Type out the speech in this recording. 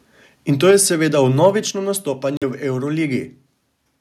In to je seveda vnovično nastopanje v evroligi.